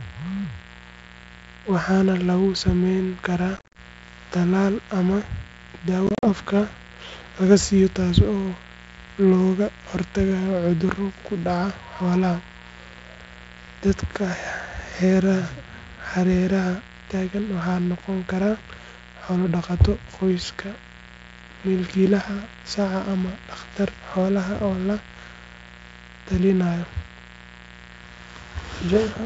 waxaana lagu sameyn karaa tallaal ama daawo afka laga siiyo, taas oo looga hortagayo cudurro ku dhaca xoolaha. Dadka hareeraha taagan waxay noqon karaan xoolo dhaqato, qoyska milkiilaha saca ama dhakhtar xoolaha oo la talinaya.